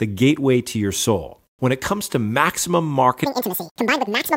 gateway to your soul. When it comes to maximum marketing intimacy combined with maximum